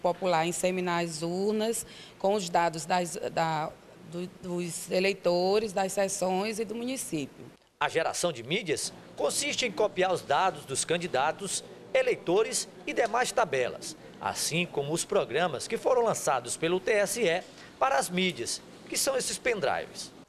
popular inseminar as urnas com os dados das, da, do, dos eleitores, das sessões e do município. A geração de mídias consiste em copiar os dados dos candidatos, eleitores e demais tabelas, assim como os programas que foram lançados pelo TSE para as mídias, que são esses pendrives.